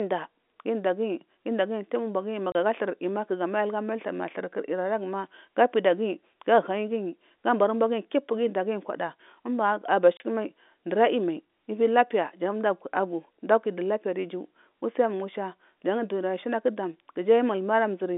gia undagiyi iga gobari ubuwa kip ginda giyi koda abashakan mai ndur anayi mad ivi lapiya jan du mdu agu mura akidu lapiya ara ija usim mura akidu lapiya ara iju usim ngusha jan vuri ashan ku dani ki jayi muhumuri amzuri